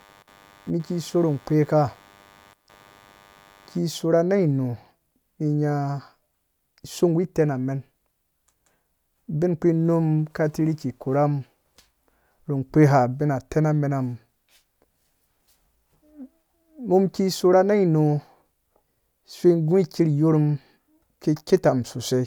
mikiso ru kpeeka kiso ra nangmu nya so gu tanamen bai num ka titi koram mum ru kpeha bin tana menam mumki so ra nangnu so gu ker yorm keketam sosai